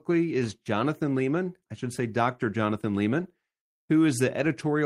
biblically is Jonathan Leeman, I should say Dr. Jonathan Leeman, who is the editorial